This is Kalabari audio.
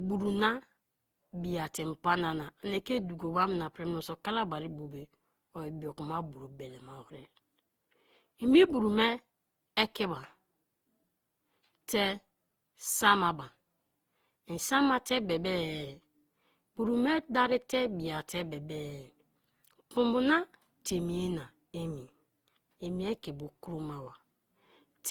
busy na, blate mbana na, ani ke duko wana pri mioso kalahari bo be obio ku ma buru belema werei; ime buru me ekiba te aa ma ba, en sama te be be, buru me darite biata bebe pumbu na teime ye na emi, en mie ke bu kroma ba te